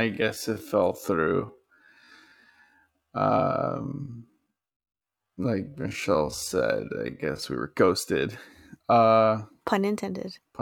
I guess it fell through. Um, like Michelle said, I guess we were ghosted. Uh, pun intended. Pun